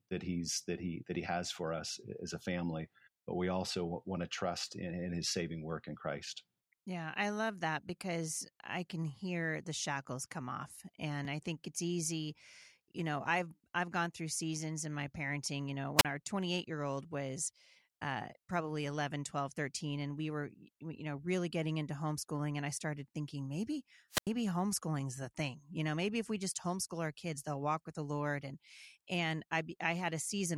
that he's that he that he has for us as a family, but we also want to trust in, in his saving work in Christ. Yeah, I love that because I can hear the shackles come off. And I think it's easy, you know, I've I've gone through seasons in my parenting, you know, when our 28-year-old was uh, probably 11 12 13 and we were you know really getting into homeschooling and i started thinking maybe maybe homeschooling's the thing you know maybe if we just homeschool our kids they'll walk with the lord and and i i had a season